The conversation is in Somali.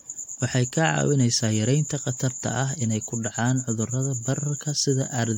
Waxay kaa caawinaysaa yaraynta khatarta ah inay ku dhacaan cudurrada bararka sida